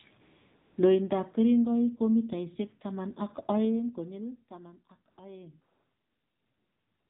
loindap keringoik ko mitaisyek taman ak aeng' konyil taman ak aeng'